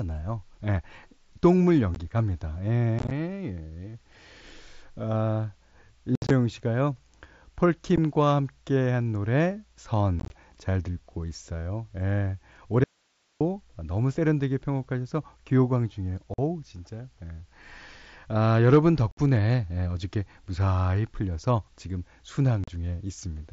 하잖아요. 예. 동물 연기 갑니다. 예, 예. 아, 인세용 씨가요. 폴킴과 함께 한 노래, 선. 잘 듣고 있어요. 예. 오랜만에도 너무 세련되게 평곡하셔서기호광 중에, 어우, 진짜요? 예. 아, 여러분 덕분에 예, 어저께 무사히 풀려서 지금 순항 중에 있습니다.